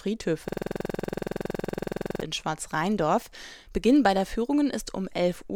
Friedhöfe in Schwarz-Rheindorf. Beginn beider Führungen ist um 11